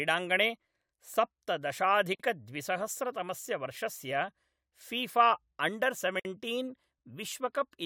क्रीडाङ्गणे सप्तदशाधिकद्विसहस्रतमस्य वर्षस्य फीफा अण्डर् सेवेण्तीन् विश्वकप्